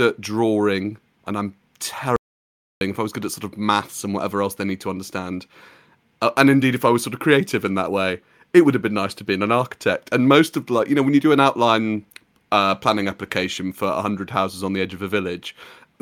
at drawing and i'm terrible if i was good at sort of maths and whatever else they need to understand uh, and indeed if i was sort of creative in that way it would have been nice to be an architect and most of like you know when you do an outline uh, planning application for 100 houses on the edge of a village